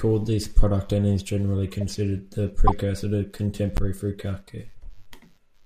called this product and is generally considered the precursor to contemporary furikake.